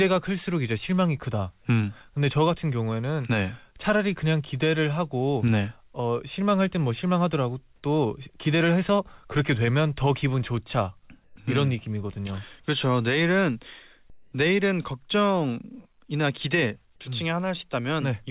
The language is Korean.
기대가 클수록 이제 실망이 크다. 음. 근데 저 같은 경우에는 네. 차라리 그냥 기대를 하고 네. 어, 실망할 땐 뭐 실망하더라고 또 기대를 해서 그렇게 되면 더 기분 좋자 이런 음. 느낌이거든요. 그렇죠. 내일은 내일은 걱정이나 기대 둘 중에 음. 하나일 수 있다면 네.